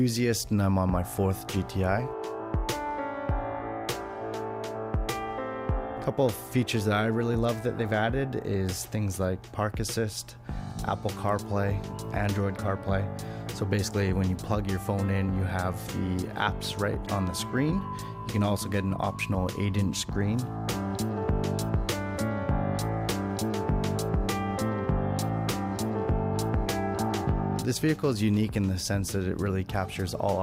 enthusiast, and I'm on my fourth GTI. A couple of features that I really love that they've added is things like Park Assist, Apple CarPlay, Android CarPlay. So basically, when you plug your phone in, you have the apps right on the screen. You can also get an optional 8 inch screen. This vehicle is unique in the sense that it really captures all